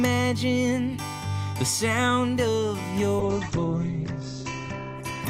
imagine the sound of your voice.